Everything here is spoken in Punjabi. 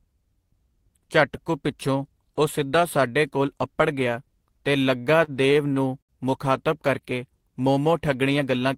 ਝਟ ਕੁ ਪਿਛੋਂ ਉਹ ਸਿੱਧਾ ਸਾਡੇ ਕੋਲ ਅੱਪੜ ਗਿਆ ਤੇ ਲੱਗਾ ਦੇਵ ਨੂੰ ਮੁਖਾਤਬ ਕਰਕੇ ਮੋਮੋ-ਠੱਗਣੀਆਂ ਗੱਲਾਂ